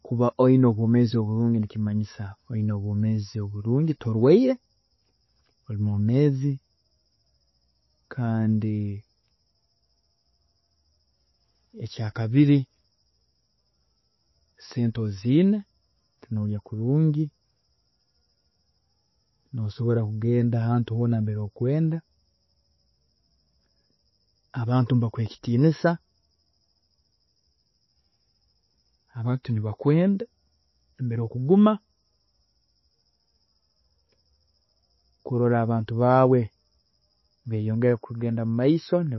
kuba oyine obwoomeezi oburungi nikimanyisa oyine obwoomeezi oburungi torwiire, oli mwomeezi kandi ekyakabiri sente oziine norya kurungi, nosobola kugenda ahantu hoona mbere okwenda, abantu nibakuha ekitiinisa, abantu nibakwenda mbere okuguma, kurola abantu baawe nibeyongera kugenda mumaiso